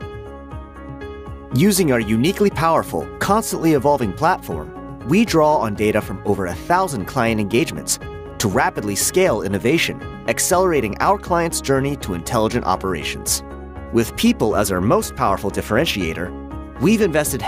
Using our uniquely powerful, constantly evolving platform, we draw on data from over a thousand client engagements to rapidly scale innovation, accelerating our clients' journey to intelligent operations. With people as our most powerful differentiator, we've invested